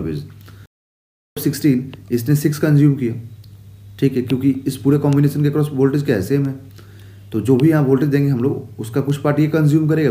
always sixteen इसने six consume किया ठीक है क्योंकि इस पूरे कॉम्बिनेशन के क्रॉस वोल्टेज क्या है सेम है तो जो भी यहाँ वोल्टेज देंगे हम लोग उसका कुछ पार्ट ये कंज्यूम करेगा